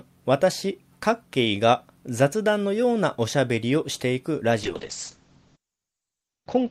私ケイが雑談のようなおしゃべりをしていくラジオです今